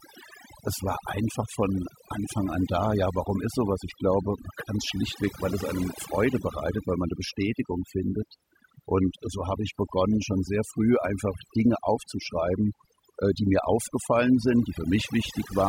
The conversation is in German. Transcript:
es war einfach von Anfang an da. Ja, warum ist sowas? Ich glaube, ganz schlichtweg, weil es einem Freude bereitet, weil man eine Bestätigung findet. Und so habe ich begonnen, schon sehr früh einfach Dinge aufzuschreiben, äh, die mir aufgefallen sind, die für mich wichtig